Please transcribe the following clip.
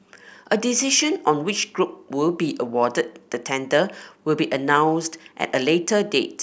a decision on which group will be awarded the tender will be announced at a later date